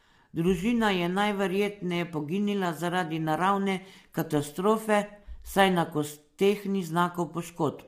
Družina je najverjetneje poginila zaradi naravne katastrofe, saj na kosteh ni znakov poškodb.